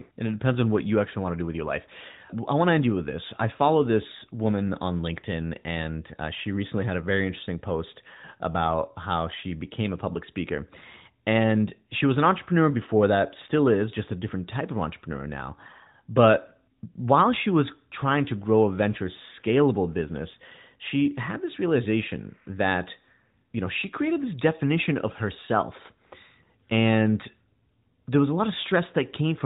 And it depends on what you actually want to do with your life. I want to end you with this. I follow this woman on LinkedIn, and uh, she recently had a very interesting post about how she became a public speaker. And she was an entrepreneur before that, still is, just a different type of entrepreneur now. But while she was trying to grow a venture scalable business, she had this realization that, you know, she created this definition of herself. And there was a lot of stress that came from